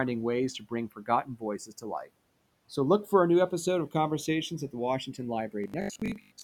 finding ways to bring forgotten voices to light. So look for a new episode of Conversations at the Washington Library next week.